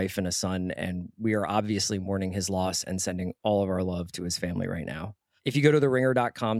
wife and a son, and we are obviously mourning his loss and sending all of our love to his family right now. If you go to theringer.com